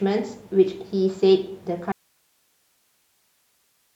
which he said the